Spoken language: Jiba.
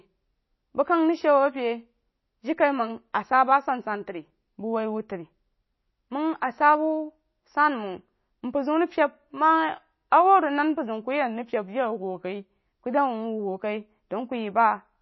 bəng kəng rig shee wu a pai jirikaiməng a sah ba asabsan tri bəng woi wu tri məng a sah bu san məng zeun rig peim a wuh rig nən mpər zeun ku yek pem jeí wuh wu kai bəng dəng wu wei wuh wu kai dəng ku yi ba